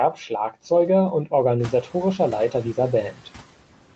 Herb Schlagzeuger und organisatorischer Leiter dieser Band.